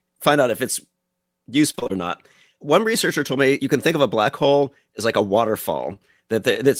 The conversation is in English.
find out if it's useful or not. One researcher told me you can think of a black hole as like a waterfall that that's